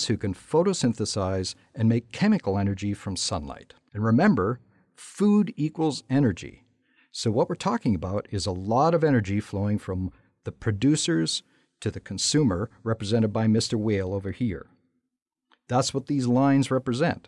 who can photosynthesize and make chemical energy from sunlight. And remember, food equals energy. So, what we're talking about is a lot of energy flowing from the producers to the consumer, represented by Mr. Whale over here. That's what these lines represent.